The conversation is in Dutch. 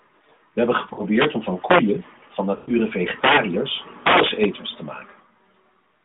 Wij hebben geprobeerd om van koeien, van nature vegetariërs, alleseters te maken.